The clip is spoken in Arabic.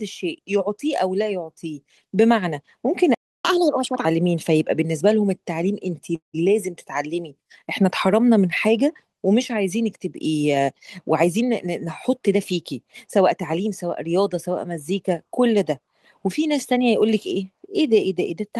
الشيء يعطيه او لا يعطيه بمعنى ممكن اهلي يبقوا مش متعلمين فيبقى بالنسبه لهم التعليم انت لازم تتعلمي احنا اتحرمنا من حاجه ومش عايزينك تبقي وعايزين ن- نحط ده فيكي سواء تعليم سواء رياضه سواء مزيكا كل ده وفي ناس تانية يقول لك ايه ايه ده ايه ده ايه ده